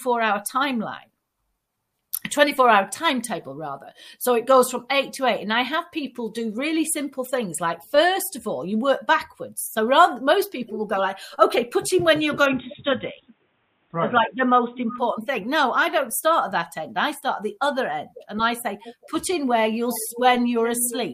hour timeline 24 hour timetable rather so it goes from 8 to 8 and i have people do really simple things like first of all you work backwards so rather most people will go like okay put in when you're going to study right. as like the most important thing. No, I don't start at that end. I start at the other end, and I say put in where you'll when you're asleep.